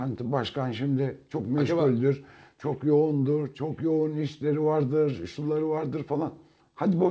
hani başkan şimdi çok meşguldür, Acaba... çok yoğundur, çok yoğun işleri vardır, şunları vardır falan. Hadi